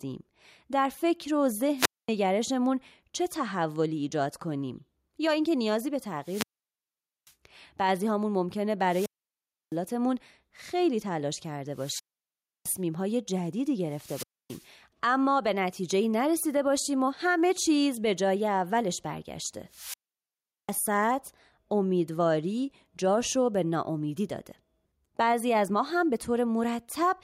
بدیم در فکر و ذهن نگرشمون چه تحولی ایجاد کنیم یا اینکه نیازی به تغییر بعضی هامون ممکنه برای مشکلاتمون خیلی تلاش کرده تصمیم های جدیدی گرفته اما به نتیجه نرسیده باشیم و همه چیز به جای اولش برگشته وسط امیدواری جاشو به ناامیدی داده بعضی از ما هم به طور مرتب